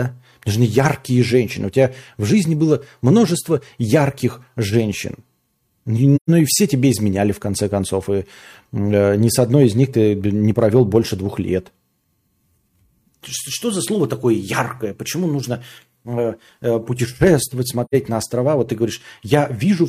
да? Нужны яркие женщины. У тебя в жизни было множество ярких женщин. Ну и ну, все тебе изменяли, в конце концов. И э, ни с одной из них ты не провел больше двух лет. Что за слово такое яркое? Почему нужно э, э, путешествовать, смотреть на острова? Вот ты говоришь, я вижу